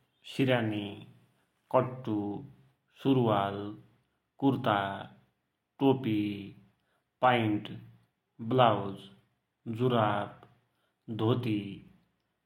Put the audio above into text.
सिरानी, कट्टु, सुरुवाल, कुर्ता, टोपी, पाइन्ट, ब्लाउज, जुराब, धोति,